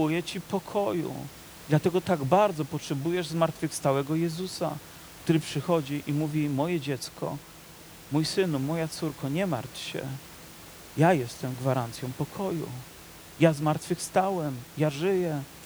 ci pokoju. Dlatego tak bardzo potrzebujesz zmartwychwstałego Jezusa, który przychodzi i mówi: Moje dziecko, Mój synu, moja córko, nie martw się. Ja jestem gwarancją pokoju. Ja zmartwychwstałem, ja żyję,